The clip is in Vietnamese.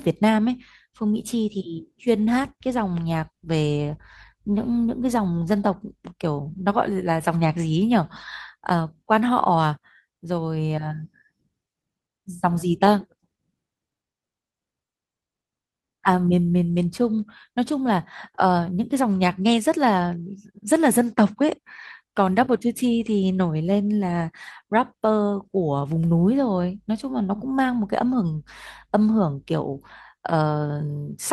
Việt Nam ấy. Phương Mỹ Chi thì chuyên hát cái dòng nhạc về những những cái dòng dân tộc kiểu nó gọi là dòng nhạc gì ấy nhỉ? ờ, quan họ à? rồi ờ, dòng gì ta à miền miền miền Trung nói chung là ờ, những cái dòng nhạc nghe rất là rất là dân tộc ấy còn Double Duty thì nổi lên là rapper của vùng núi rồi nói chung là nó cũng mang một cái âm hưởng âm hưởng kiểu ờ, sắc